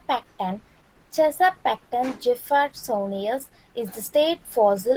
"Chesapecten", "Chesapecten jeffersonius", is the state fossil